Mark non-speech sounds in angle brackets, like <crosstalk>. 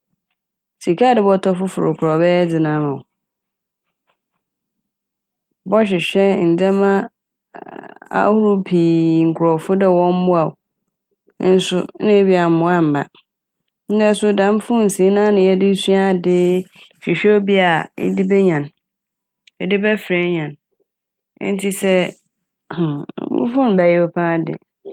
sika a ɛde bɔtɔ fofor koraa ɔbɛyɛ dzen ama wo. Bɔhwehwɛ ndzɛma aa- ahorow pii nkorɔfo dɛ wɔmboa wo nso ebi a na mboa ammba. Ndɛ so dɛm "phones" yi ɛne ana yɛde sua ade, hwehwɛ obi a ede benya n', ede bɛfrɛ enya n' ntsi sɛ <hesitation> Mo fone bɛyew paa de